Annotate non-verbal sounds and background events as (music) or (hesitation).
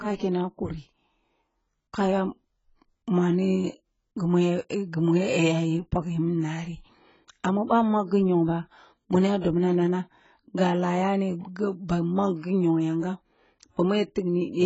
ka kene kurri, ka yuwa mwani gimi ya (hesitation) gimi ya pageh minari bwa, a magh gi nyigh ba wuni ya dobna nano ga la yani gib a magh gin yogh yankam gimmel ya tigni